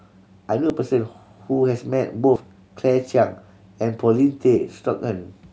I know a person who has met both Claire Chiang and Paulin Tay Straughan